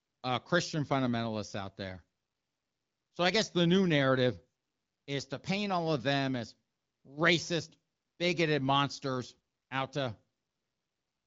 of Christian fundamentalists out there. So I guess the new narrative is to paint all of them as racist, bigoted monsters out to,